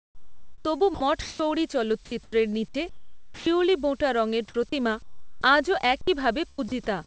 তবু মঠচৌরি চালচিত্রের নীচে শিউলিবোঁটা রঙের প্রতিমা আজও একই ভাবে পূজিতা